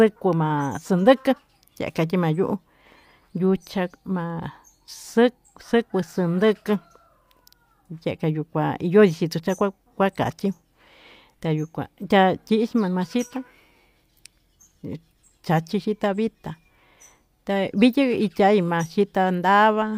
s+ku+ ma s+nd+k+ tye'ka katyi ma yu'u yucha ma s+ku´s+nd+k+ tyi'eka iyori chito ñu chakua kachi ta yukua ta tyi'i ma xita chachi xita vitata vityi ityai ma xita ndava